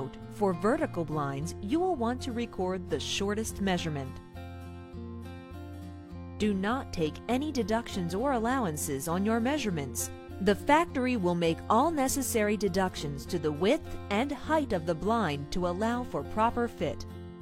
for vertical blinds, you will want to record the shortest measurement. Do not take any deductions or allowances on your measurements. The factory will make all necessary deductions to the width and height of the blind to allow for proper fit.